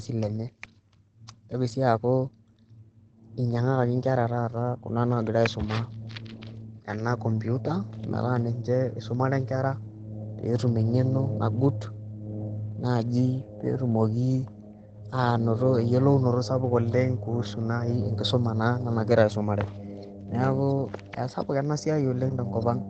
lenye nitoki sii aku inyangaki inkera naa kuna nagira aisuma enakompuita, niche isumare inkera pee etum eng'eno nagut naaji pee etumoki anoto eyiolounoto sapuk oleng kuhusu entoki nagira aisumare, neeku esiai enasapuk oleng tenkopang'